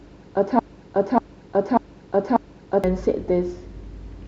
a telling man said this